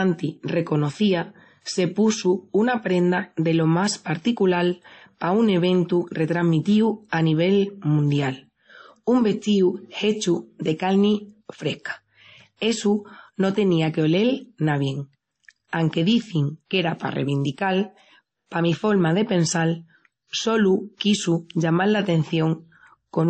cantanti reconocía se pusu una prenda delo más particulal pa un eventu retrasmitíu a nivel mundial. Un vestíu hechu de calni fresca. Essu no tenía qu'olel na bien. Anque dizin qu'era pa revindical, pa mi folma de pensal, solu quisu llamal l'atención con